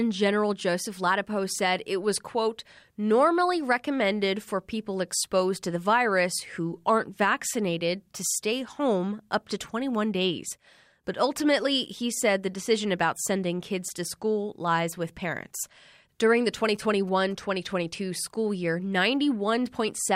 General Joseph Ladapo said it was, quote, normally recommended for people exposed to the virus who aren't vaccinated to stay home up to 21 days. But ultimately, he said the decision about sending kids to school lies with parents. During the 2021 2022 school year, 91.7%